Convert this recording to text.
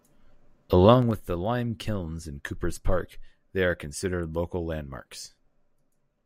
Along with the lime kilns in Coopers Park, they are considered local landmarks.